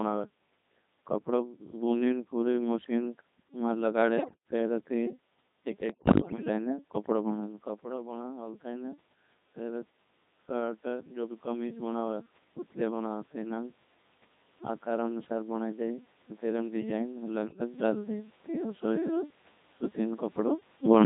बनाओगे। बुनें पूरे मॉशीन में लगारे तेरे ती एक एक धागो मिलें कपड़ो। बनाओगे बना अलतें तेरे सौट कमिज बनाओगे पुतले बनाओगे। तेनां आकार अनुसार बनाओगे तेरें डिजाइन लग लग डाल दें। असों है जो सूती नो कपड़ों बाणों।